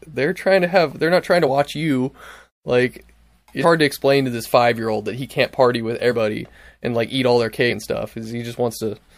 they're trying to have, they're not trying to watch you. Like, it's hard to explain to this five-year-old that he can't party with everybody and like eat all their cake and stuff. Is he just wants to?